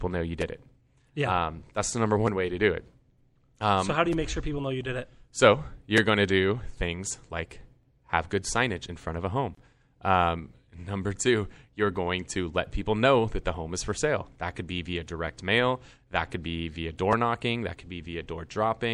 know you did it. Yeah. Um, that's the number one way to do it. Um, so, how do you make sure people know you did it? So, you're going to do things like have good signage in front of a home. Um, number two, you're going to let people know that the home is for sale. That could be via direct mail, that could be via door knocking, that could be via door dropping,